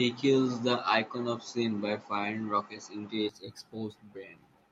He kills the Icon of Sin by firing rockets into its exposed brain.